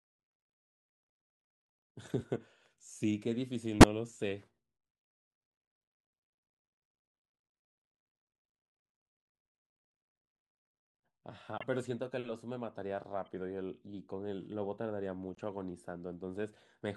Sí, qué difícil, no lo sé. Ajá, pero siento que el oso me mataría rápido y, el, y con el lobo tardaría mucho agonizando. Entonces,